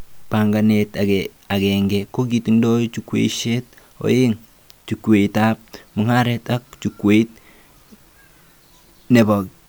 Banganet agenge kokotindoi chukwaishek aeng:chukwaitab mugaret ak chukwait nebakilibani